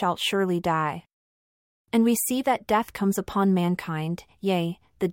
shalt surely die. And we see that death comes upon mankind, yea, the